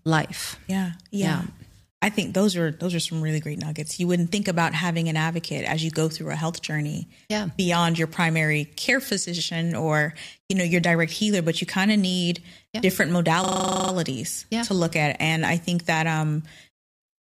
life. Yeah, yeah. yeah. I think those are those are some really great nuggets. You wouldn't think about having an advocate as you go through a health journey yeah. beyond your primary care physician or you know your direct healer, but you kind of need yeah. different modalities yeah. to look at. And I think that um